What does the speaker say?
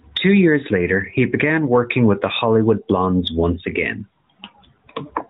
Two years later, he began working with the Hollywood Blondes once again.